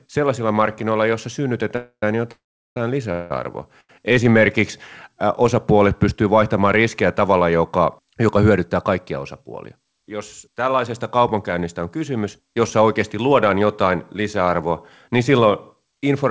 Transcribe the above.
sellaisilla markkinoilla, jossa synnytetään jotain lisäarvoa. Esimerkiksi äh, osapuolet pystyy vaihtamaan riskejä tavalla, joka, joka hyödyttää kaikkia osapuolia. Jos tällaisesta kaupankäynnistä on kysymys, jossa oikeasti luodaan jotain lisäarvoa, niin silloin